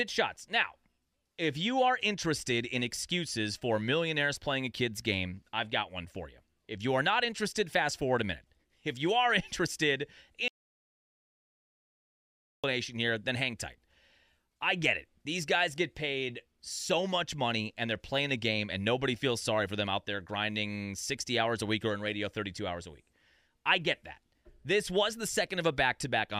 hit shots. Now, if you are interested in excuses for millionaires playing a kid's game, I've got one for you. If you are not interested, fast forward a minute if you are interested in explanation here, then hang tight. I get it. These guys get paid so much money and they're playing a game and nobody feels sorry for them out there grinding 60 hours a week or in radio 32 hours a week. I get that. This was the second of a back-to-back on